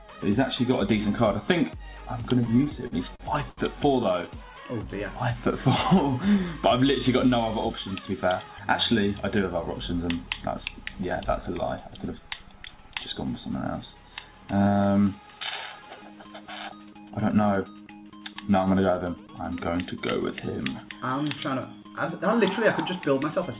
But he's actually got a decent card. I think I'm going to use him. He's five foot four though. Oh dear. Five foot four. but I've literally got no other options to be fair. Actually, I do have other options, and that's yeah, that's a lie. I could have just gone with someone else. Um, I don't know. No, I'm gonna go with him. I'm going to go with him. I'm trying to. I, I literally, I could just build myself a